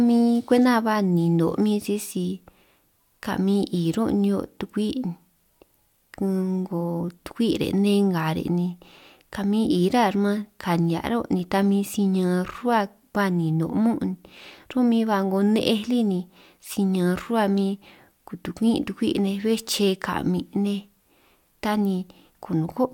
min kwenta ba ninun' min sisi ka min 'i ruhuo' ni'hio' tukwi', 'ngo tukwi' re' nne nga re' ni ka min 'i ruhua rman ka nihia' ruhuo' ni ta min si ñaan rruhua ba ni'no' mun', ru'min ba 'ngo ne'ej lí ni si ñaan rruhua min kutukumin tukwi' nej be'é che ka'min nej, ta kunukuo'